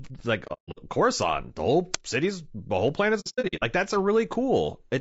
like oh, Coruscant, the whole city's the whole planet's a city. Like that's a really cool. It's